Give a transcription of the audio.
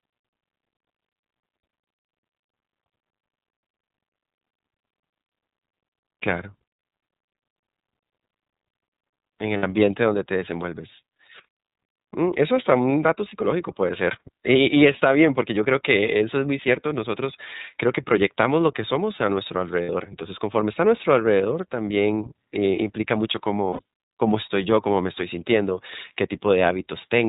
claro. En el ambiente donde te desenvuelves. Mm, eso hasta un dato psicológico puede ser. Y, y está bien, porque yo creo que eso es muy cierto. Nosotros creo que proyectamos lo que somos a nuestro alrededor. Entonces, conforme está a nuestro alrededor, también eh, implica mucho cómo, cómo estoy yo, cómo me estoy sintiendo, qué tipo de hábitos tengo.